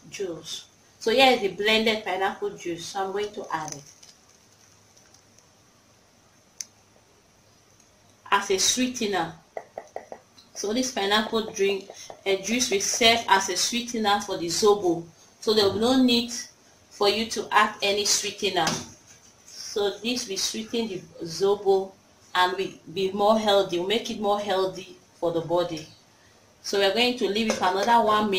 juice so here is the blended pineapple juice so i'm going to add it as a sweetener. So this pineapple drink a juice will serve as a sweetener for the zobo. So there will be no need for you to add any sweetener. So this will sweeten the zobo and will be more healthy, will make it more healthy for the body. So we're going to leave it for another one